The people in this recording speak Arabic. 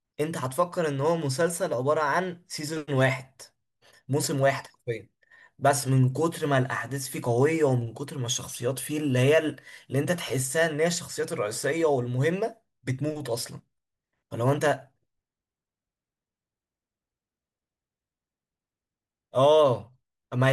انت هتفكر ان هو مسلسل عباره عن سيزون واحد موسم واحد حرفيا بس من كتر ما الاحداث فيه قويه ومن كتر ما الشخصيات فيه اللي هي ال- اللي انت تحسها ان هي الشخصيات الرئيسيه والمهمه بتموت اصلا فلو انت اه ما هي